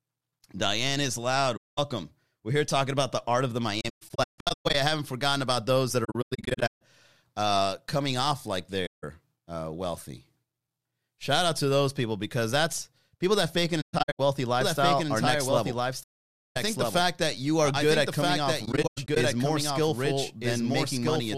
Diane is loud. Welcome. We're here talking about the art of the Miami flex. By the way, I haven't forgotten about those that are really good at uh, coming off like they're uh, wealthy. Shout out to those people because that's people that fake an entire wealthy lifestyle are next level. think the fact that you are good at coming off rich is more skillful than making money